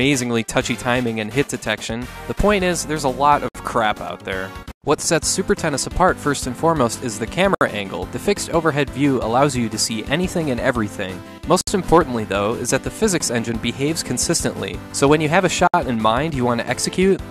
amazingly touchy timing and hit detection. The point is, there's a lot of crap out there. What sets Super Tennis apart first and foremost is the camera angle. The fixed overhead view allows you to see anything and everything. Most importantly though, is that the physics engine behaves consistently, so when you have a shot in mind you want to execute,